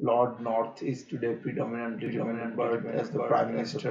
Lord North is today predominantly remembered as the Prime Minister